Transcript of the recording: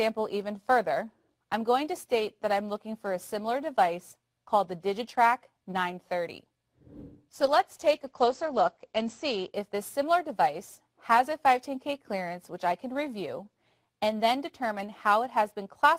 example even further, I'm going to state that I'm looking for a similar device called the Digitrack 930. So let's take a closer look and see if this similar device has a 510K clearance, which I can review, and then determine how it has been